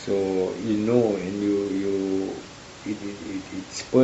so you know and you you it it it it spurs